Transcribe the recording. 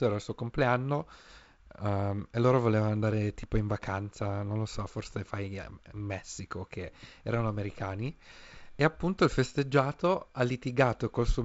era il suo compleanno um, e loro volevano andare tipo in vacanza, non lo so, forse fai ehm, in Messico che erano americani. E appunto il festeggiato ha litigato col suo